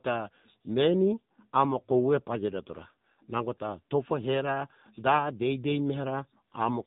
meni amo kouve pajiretora, nangota tofo hera da dai dai mera amo